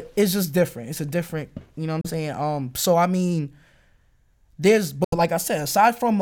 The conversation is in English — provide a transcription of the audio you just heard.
it's just different. It's a different, you know what I'm saying? Um, so I mean, there's but like I said, aside from